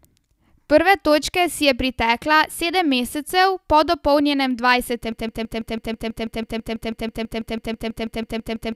Prve točke si je pritekla sedem mesecev po dopolnjenem dvajsetem